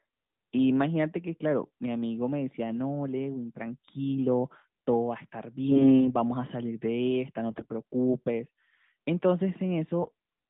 Y Imagínate que, claro, mi amigo me decía, no, Lewin, tranquilo, todo va a estar bien, vamos a salir de esta, no te preocupes. Entonces en eso